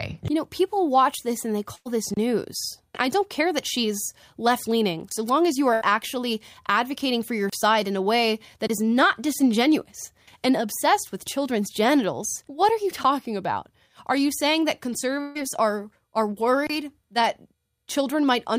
day. You know, people watch this and they call this news. I don't care that she's left leaning, so long as you are actually advocating for your side in a way that is not disingenuous and obsessed with children's genitals. What are you talking about? Are you saying that conservatives are are worried that children might